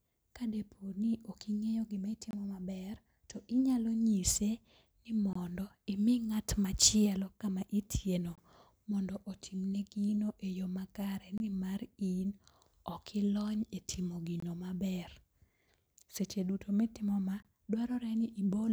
kadepo ni ok ing'eyo gimaitimo maber to inyalo nyise ni mondo imi ng'at machielo kama itiyeno mondo otimni gino e yo makare nimar in ok ilony e timo gino maber. Seche duto mitimo ma, dwarore ni ibolri